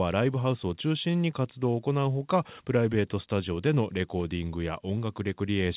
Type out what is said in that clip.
はライブハウスを中心に活動を行うほかプライベートスタジオでのレコーディングや音楽レクリエー